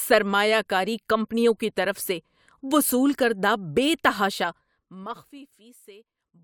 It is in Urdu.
سرمایہ کاری کمپنیوں کی طرف سے وصول کردہ بے تحاشا مخفی فیس سے